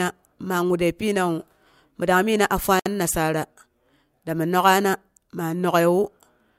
ma wutre pyinawu, mi dang migina a faan nasara, dami nok'a na, maa nok'əiwu,